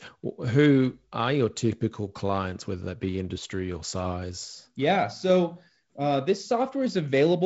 who are your typical clients, whether that be industry or size? Yeah. So, uh, this software is available